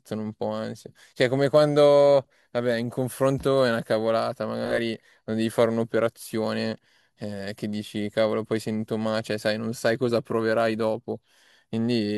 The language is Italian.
mettono un po' ansia. Cioè, come quando, vabbè, in confronto è una cavolata, magari quando devi fare un'operazione, eh, che dici, cavolo, poi sento male, cioè, sai, non sai cosa proverai dopo. Quindi,